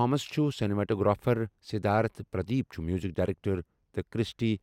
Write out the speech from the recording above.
Thomas چھُ cinematographer, Siddhartha Pradeep چھُ music director تہٕ کِرسٹی